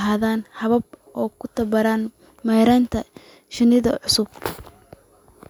lahaadaan habab ay ku tababaraan maaraynta shinnida ee cusub.